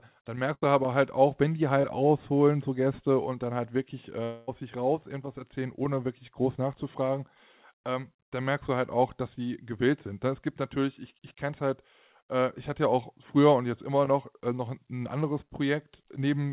dann merkst du aber halt auch, wenn die halt ausholen zu so Gäste und dann halt wirklich äh, aus sich raus irgendwas erzählen, ohne wirklich groß nachzufragen, ähm, dann merkst du halt auch, dass sie gewillt sind. Ne, es gibt natürlich, ich, ich kenne es halt, äh, ich hatte ja auch früher und jetzt immer noch äh, noch ein anderes Projekt neben